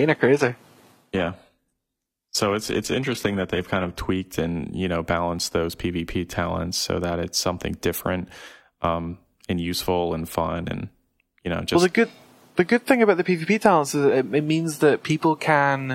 Ain't it crazy? Yeah. So it's it's interesting that they've kind of tweaked and you know balanced those PvP talents so that it's something different um, and useful and fun and you know just. Well, the good the good thing about the PvP talents is it, it means that people can.